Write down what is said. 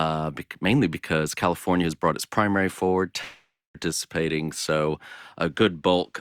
uh, be- mainly because California has brought its primary forward, participating, so a good bulk